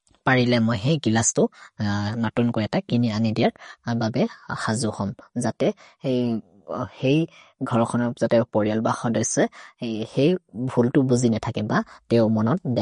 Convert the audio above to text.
परिले म हेइ गिलस्तो नतुन् को एत किनि अनिदिएर् बबे हजो हुम्। जते हेइ घरकोन जते पोर्यल् ब क्सन्दसे हेइ भोल् तु बोजिने थकेब। तेओ मोनोन्